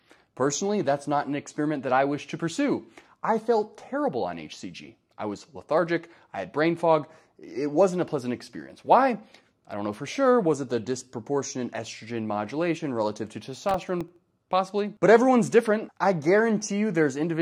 Personally, that's not an experiment that I wish to pursue. I felt terrible on HCG. I was lethargic, I had brain fog. It wasn't a pleasant experience. Why? I don't know for sure. Was it the disproportionate estrogen modulation relative to testosterone? Possibly. But everyone's different. I guarantee you there's